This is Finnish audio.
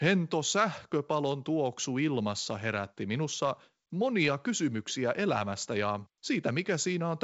Hento sähköpalon tuoksu ilmassa herätti minussa monia kysymyksiä elämästä ja siitä, mikä siinä on